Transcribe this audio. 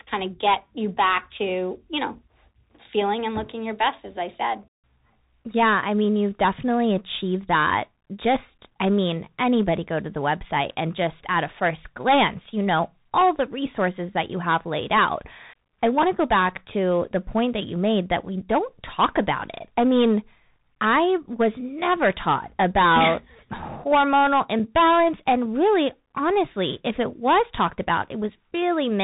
kind of get you back to, you know, feeling and looking your best, as I said. Yeah, I mean, you've definitely achieved that. Just, I mean, anybody go to the website and just at a first glance, you know, all the resources that you have laid out. I want to go back to the point that you made that we don't talk about it. I mean, I was never taught about hormonal imbalance. And really, honestly, if it was talked about, it was really